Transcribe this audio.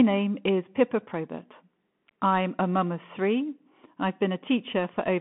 name is Pippa Probert. I'm a mum of three. I've been a teacher for over